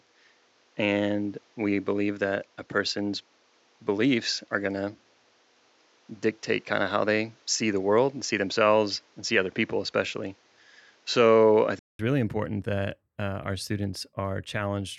And we believe that a person's beliefs are going to dictate kind of how they see the world and see themselves and see other people, especially. So I think it's really important that uh, our students are challenged